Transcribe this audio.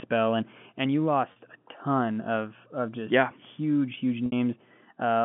spell. And and you lost a ton of of just yeah. huge huge names uh,